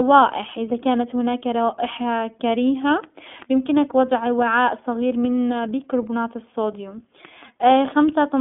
الروائح ، اذا كانت هناك روائح كريهة يمكنك وضع وعاء صغير من بيكربونات الصوديوم. خمسة